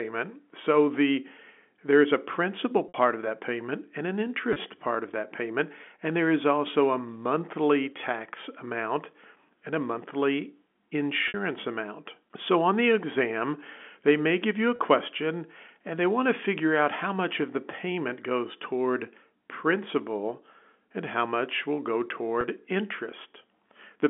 payment, so the there is a principal part of that payment and an interest part of that payment, and there is also a monthly tax amount and a monthly insurance amount. So on the exam, they may give you a question and they want to figure out how much of the payment goes toward principal and how much will go toward interest. The